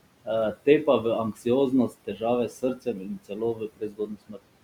Te pa v anksioznost, težave s srcem in celo v prezgodnjo smrt.